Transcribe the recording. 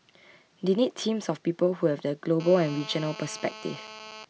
they need teams of people who have the global and regional perspective